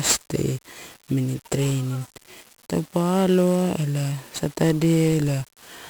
day amini training. Taupa aloa ela satade ela